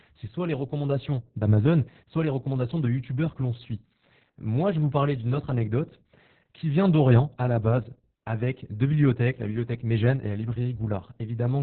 c'est soit les recommandations d'Amazon, soit les recommandations de YouTubeurs que l'on suit. Moi, je vais vous parler d'une autre anecdote qui vient d'Orient à la base, avec deux bibliothèques, la bibliothèque Méjeanne et la librairie Goulard. Évidemment